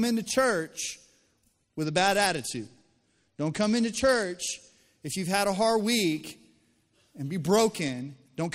into church with a bad attitude. Don't come into church if you've had a hard week and be broken. Don't